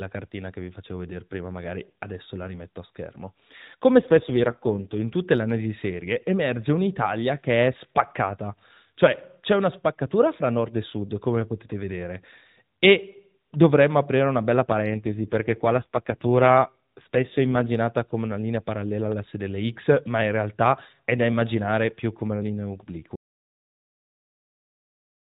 cartina che vi facevo vedere prima, magari adesso la rimetto a schermo. Come spesso vi racconto, in tutte le analisi serie emerge un'Italia che è spaccata, cioè c'è una spaccatura fra nord e sud, come potete vedere, e dovremmo aprire una bella parentesi perché qua la spaccatura spesso è immaginata come una linea parallela all'asse delle X, ma in realtà è da immaginare più come una linea obliqua.